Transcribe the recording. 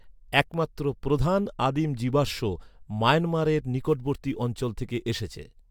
একমাত্র প্রধান আদিম জীবাশ্ম মায়ানমারের নিকটবর্তী অঞ্চল থেকে এসেছে।